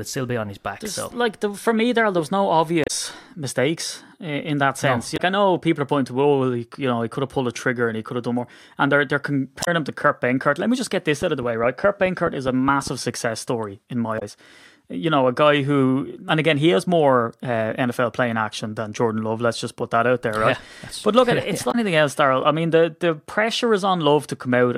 would still be on his back. There's, so, like the, for me, there there was no obvious mistakes in that sense. No. I know people are pointing to, oh, well, he, you know, he could have pulled a trigger and he could have done more, and they're they're comparing him to Kurt Benkert. Let me just get this out of the way, right? Kurt Benkert is a massive success story in my eyes you know, a guy who, and again, he has more uh, NFL playing action than Jordan Love. Let's just put that out there, right? Yeah, but look at it; it's yeah. anything else, Daryl. I mean, the the pressure is on Love to come out